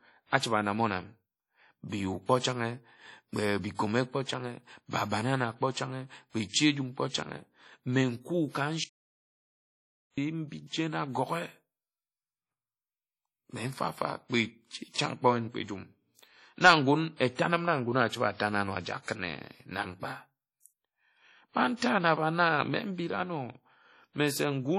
achibe anām-onam bi'yu kpo chánghe kpe bi gome kpo chánghe ka banana kpo chánghe kpe echi ejum kpo chánghe mme nku ka n̄shi eyin ebim mbi chen agōghe mme mfa-mfa cha nka kpo oyin kpe ejum na ngún etanim na ngún achibe atana áno ajāk kin eh na nkpa kpa nta na abon e mme mbira ano me se ngun